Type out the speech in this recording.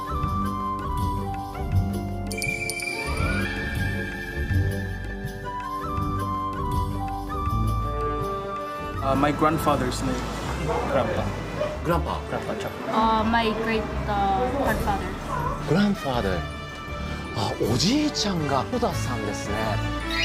Uh, my grandfather's name. Grandpa. Grandpa. Grandpa Chap. Uh, my great grandfather. Grandfather. あ、おじいちゃんが田さんですね。